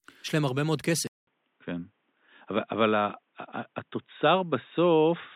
יש להם הרבה מאוד כסף. כן. אבל, אבל התוצר בסוף,